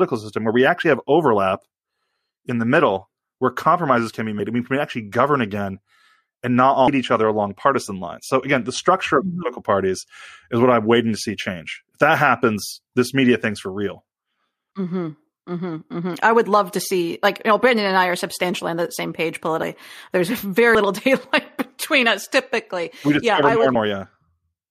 political system where we actually have overlap in the middle where compromises can be made and we can actually govern again and not all each other along partisan lines. So again, the structure of mm-hmm. political parties is what I'm waiting to see change. If that happens, this media thing's for real. Mm-hmm. Mm-hmm, mm-hmm. I would love to see, like, you know, Brandon and I are substantially on the same page politically. There's very little daylight between us typically. We just yeah, more would, and more, yeah.